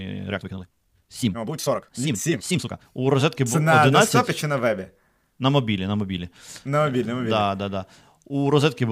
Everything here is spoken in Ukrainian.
React викинули? Сім. О, Будь 40. Сім. Сім. Сім, сука. У розетки було 11. Це на десктопі чи на вебі? На мобілі, на мобілі. На мобілі, на мобілі. Да, да, да. У розетки